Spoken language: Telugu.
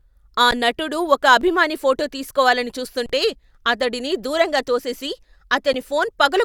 ఆ నటుడు ఒక అభిమాని ఫోటో తీస్కోవాలని చూస్తుంటే అతడిని దూరంగా తోసేసి, అతని ఫోన్